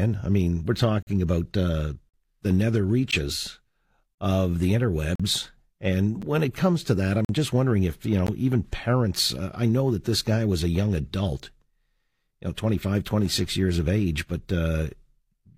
I mean, we're talking about uh, the nether reaches of the interwebs. And when it comes to that, I'm just wondering if, you know, even parents, uh, I know that this guy was a young adult you know 25 26 years of age but uh,